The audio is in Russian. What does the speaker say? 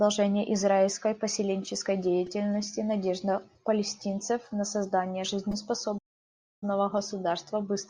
продолжения израильской поселенческой деятельности надежда палестинцев на создание жизнеспособного государства быстро